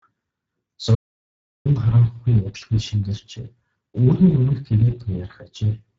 Зуны гүн харанхуй удалгүй шингэрч үүрийн өмнөх гэгээ туяарах ажээ.